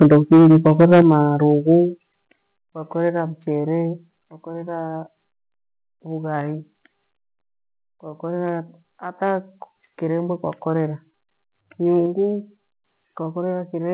vinduvingi, kwakorera marughu, kwakorera mchele, kwakorera vughai, kwakorera hata kirembwe, kwakorera vyungu, kwakorera